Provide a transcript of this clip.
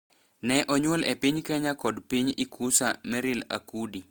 ne onyuol e piny Kenya kod piny Ikusa Meril Akudi